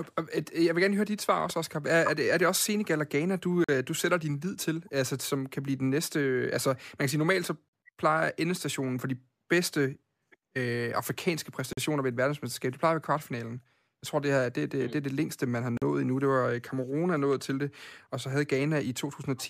og, jeg vil gerne høre dit svar også, Oscar. Er, er, det, er det også Senegal og Ghana, du, øh, du sætter din lid til, altså, som kan blive den næste... Øh, altså, man kan sige, normalt så plejer endestationen for de bedste øh, afrikanske præstationer ved et verdensmesterskab, det plejer ved kvartfinalen. Jeg tror, det, her, det, det, det er det længste, man har nået endnu. Det var øh, Cameroon, der nåede til det, og så havde Ghana i 2010